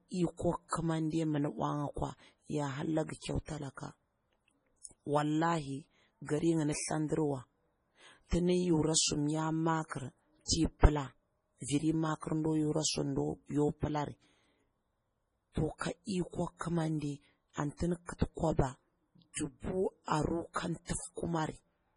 ikor kimande iyi mi nubwa nga akwa ya hara langi kyauta laka. Wallahi gari ngini thadirwa, tidi yura su mnya makir tipila viri ma kir dakwa yura suni yakwa pilari to ka ikor kimande anti ndi kiti kwaba dubu aru ke tufkumari